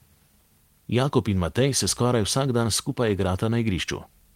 Jakob in Matej se skoraj vsak dan skupaj igrata na igrišču.